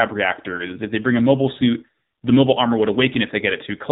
reactors if they bring a mobile suit the mobile armor would awaken if they get it too close,